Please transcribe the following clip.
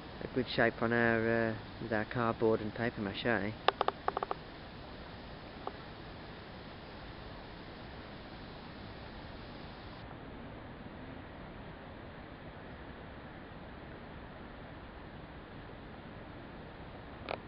a good shape on our uh, with our cardboard and paper mache.